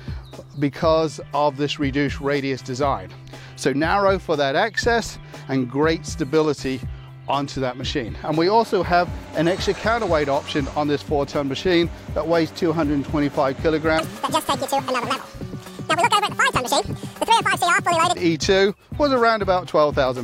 because of this reduced radius design. So narrow for that access and great stability onto that machine. And we also have an extra counterweight option on this four ton machine that weighs 225 kilograms that just take you to another level. Now, if we look over at the five ton machine, the 305CR fully loaded E2 was around about 12,000